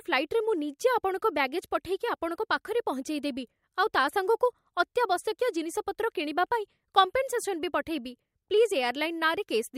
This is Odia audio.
ଫ୍ଲାଇଟ୍‌ରେ ମୁଁ ନିଜେ ଆପଣଙ୍କ ବ୍ୟାଗେଜ୍ ପଠେଇକି ଆପଣଙ୍କ ପାଖରେ ପହଞ୍ଚେଇଦେବି, ଆଉ ତା' ସାଙ୍ଗକୁ ଅତ୍ୟାବଶ୍ୟକୀୟ ଜିନିଷପତ୍ର କିଣିବାପାଇଁ କମ୍ପେନ୍ସେସନ୍ ବି ପଠେଇବି । ପ୍ଲିଜ୍ ଏୟାରଲାଇନ୍ ନାଁରେ କେସ୍